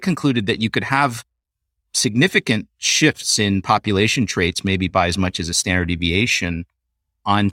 concluded that you could have significant shifts in population traits, maybe by as much as a standard deviation, on